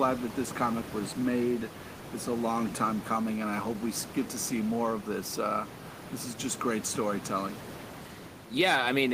glad that this comic was made. It's a long time coming, and I hope we get to see more of this. Uh, this is just great storytelling. Yeah, I mean,